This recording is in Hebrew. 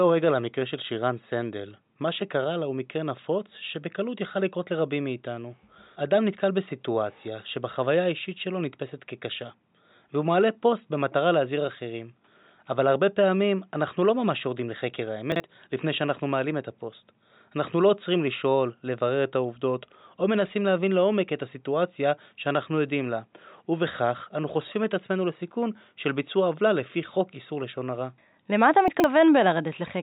רגע למקרה של שירן סנדל, מה שקרה לה הוא מקרה נפוץ שבקלות יכל לקרות לרבים מאיתנו. אדם נתקל בסיטואציה שבחוויה האישית שלו נתפסת כקשה, והוא מעלה פוסט במטרה להזהיר אחרים. אבל הרבה פעמים אנחנו לא ממש יורדים לחקר האמת לפני שאנחנו מעלים את הפוסט. אנחנו לא עוצרים לשאול, לברר את העובדות, או מנסים להבין לעומק את הסיטואציה שאנחנו עדים לה. ובכך, אנו חושפים את עצמנו לסיכון של ביצוע עוולה לפי חוק איסור לשון הרע. למה אתה מתכוון בלרדת לחקר